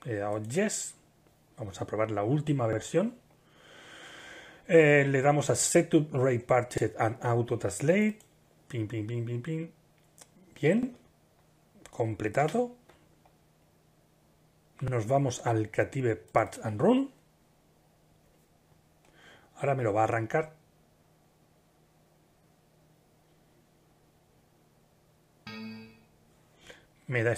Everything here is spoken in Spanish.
Le he dado Yes. Vamos a probar la última versión. Eh, le damos a Setup Ray and Auto Translate. Ping, ping, ping, ping, ping. Bien. Completado. Nos vamos al Cative Parts and Run. Ahora me lo va a arrancar me da